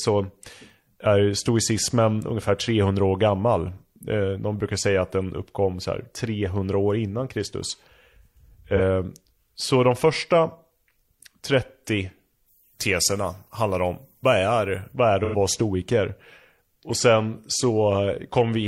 så är stoicismen ungefär 300 år gammal. Eh, de brukar säga att den uppkom så här 300 år innan Kristus. Eh, så de första 30 teserna handlar om vad är, vad är det vara stoiker? Och sen så kom vi